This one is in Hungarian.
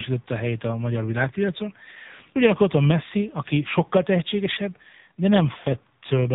a helyét a magyar világpiacon. Ugyanakkor ott van Messi, aki sokkal tehetségesebb, de nem fettől